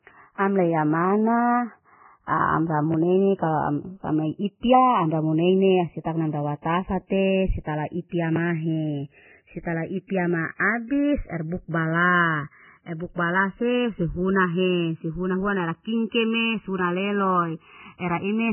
Am ley ya mana, aamra munei nikaa, am hamai ipiaa, amra munai ne setakna amra watafate setelaiya ipia mahe. Setalaiya ipiaa ma abis, arbukbalaa. Ebukbala se sehuna he, sefuna huan dara kingkeme suna leloy. Era emis